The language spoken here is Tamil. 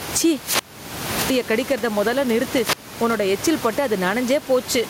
சீ முடியக் கடிக்கறத மொதல்ல நிறுத்து. உன்னோட எச்சில் பட்டு அது நனஞ்சே போச்சு.